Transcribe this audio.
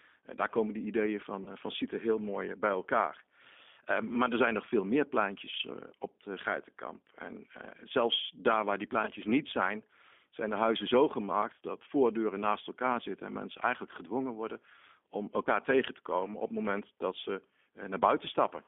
Eh, daar komen die ideeën van, eh, van CITE heel mooi eh, bij elkaar. Ehm, maar er zijn nog veel meer plaantjes op de geitenkamp. En zelfs daar waar die plaantjes niet zijn, zijn de huizen zo gemaakt dat voordeuren naast elkaar zitten en mensen eigenlijk gedwongen worden om elkaar tegen te komen op het moment dat ze naar buiten stappen.